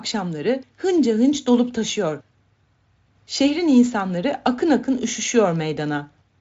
akşamları hınca hınç dolup taşıyor. Şehrin insanları akın akın üşüşüyor meydana.''